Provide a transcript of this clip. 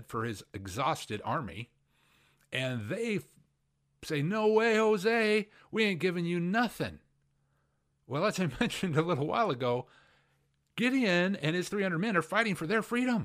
for his exhausted army. And they say, No way, Jose, we ain't giving you nothing. Well, as I mentioned a little while ago, Gideon and his 300 men are fighting for their freedom.